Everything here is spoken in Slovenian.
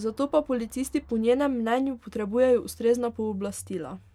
Za to pa policisti po njenem mnenju potrebujejo ustrezna pooblastila.